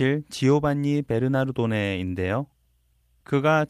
지오반니 베르나르도네인데요. 그가